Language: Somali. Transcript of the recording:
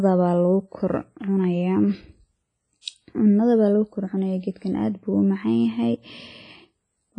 baa lagu kor cunaya ,cunnada baa lagu kor cunayaa geedkan aad buu u macaan yahay,